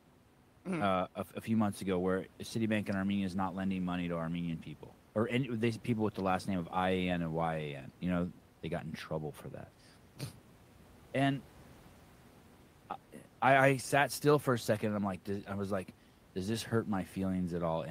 mm-hmm. uh, a, few months ago, where Citibank in Armenia is not lending money to Armenian people or any people with the last name of IAN and YAN. You know they got in trouble for that. And I, I sat still for a second. I'm like, I was like, does this hurt my feelings at all